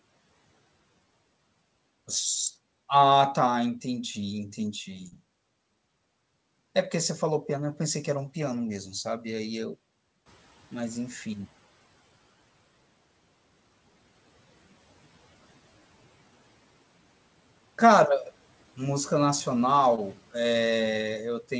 Ah, tá, entendi, entendi. É porque você falou piano, eu pensei que era um piano mesmo, sabe? Aí eu, mas enfim. Cara, música nacional, é, eu tenho